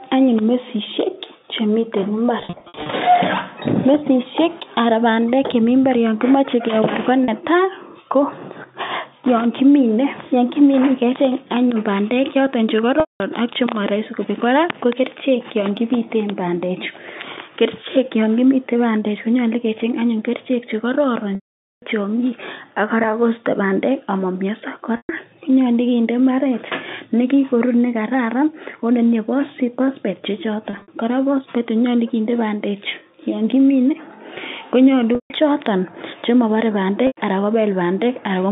anyun mesisiek. Yekiminei kechenge keswek che kororon ak kebit sokobar tiongik. meche kora kende phosphate si korurya komie chemobore